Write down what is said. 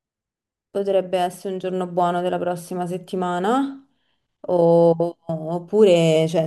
Potrebbe essere un giorno buono della prossima settimana, o- oppure, cioè,